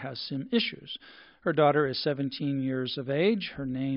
has some issues. Her daughter is 17 years of age. Her name